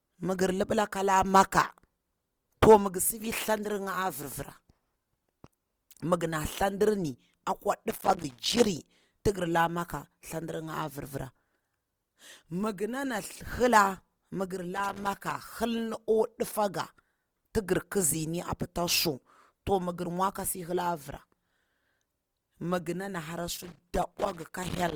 ma ga laɓela ka la makka thadar na vir vira, ma gana thadarni akwa ɗuta, gama ganana hela, helani a vir vira, ma ganana hara su daɓaga ka hyel,